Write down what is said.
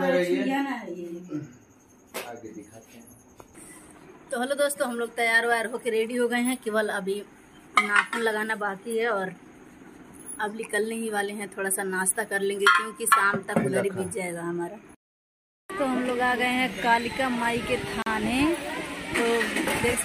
रहिए आगे दिखाते हैं तो हेलो दोस्तों हम लोग तैयार वायर होके रेडी हो गए हैं केवल अभी नाखून लगाना बाकी है और अब निकलने ही वाले हैं थोड़ा सा नाश्ता कर लेंगे क्योंकि शाम तक उधर ही बीत जाएगा हमारा तो हम लोग आ गए हैं कालिका माई के थाने तो देख